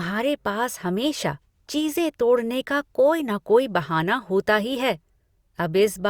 तुम्हारे पास हमेशा चीज़ें तोड़ने का कोई ना कोई बहाना होता ही है। अब इस